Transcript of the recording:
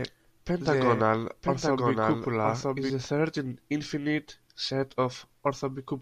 The "pentagonal orthobicupola" is the third in an infinite set of orthobicupolae.